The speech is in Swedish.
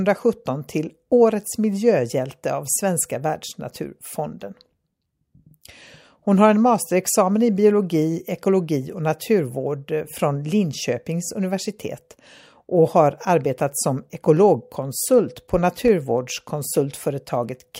2017 till Årets miljöhjälte av Svenska Världsnaturfonden. Hon har en masterexamen i biologi, ekologi och naturvård eh, från Linköpings universitet och har arbetat som ekologkonsult på naturvårdskonsultföretaget